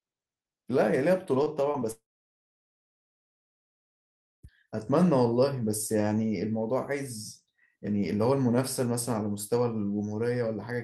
لا هي ليها بطولات طبعا بس اتمنى والله بس يعني الموضوع عايز يعني اللي هو المنافسه مثلا على مستوى الجمهوريه ولا حاجه